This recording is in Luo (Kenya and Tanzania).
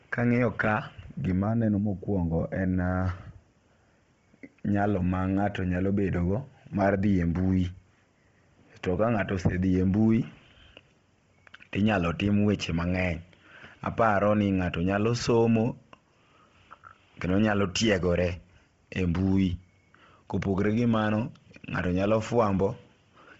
Kang'iyo ka gimaneno mokwongo en nyalo ma ng'ato nyalo bedo go mar dhi e mbui to ka ng'ato osedhi e mbui tinyalo tim weche mang'eny. Aparo ni ng'ato nyalo somo kendo nyalo tiegore e mbui .Kopogre gi mano ng'ato nyalo fwambo